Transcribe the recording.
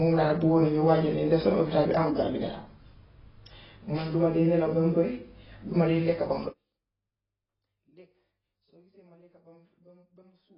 moom laa da bugg a ñëw waajal nii sax ndax seen oppitaal bi amul gfarabi nelaw. Man duma de nelaw bam doy, duma de lekk bam doy. suur